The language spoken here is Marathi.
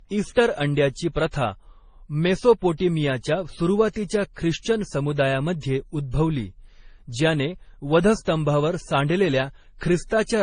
इस्टर अंड्याची प्रथा मेसोपोटेमियाच्या सुरुवातीच्या ख्रिश्चन समुदायामध्ये उद्भवली, ज्याने वधस्तंभावर सांडलेल्या ख्रिस्ताच्या